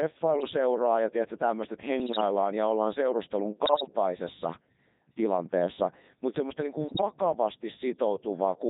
treffailuseuraa ja tiedätkö, tämmöistä, että hengaillaan ja ollaan seurustelun kaltaisessa tilanteessa, mutta semmoista niin kuin vakavasti sitoutuvaa